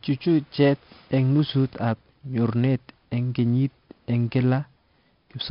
Ichuchuchet eng nusut ab nyorunet eng kenyit eng kila kipsomaniat eng baitab nguno